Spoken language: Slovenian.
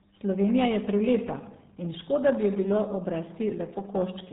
Slovenija je prelepa in škoda bi jo bilo obresti le po koščkih.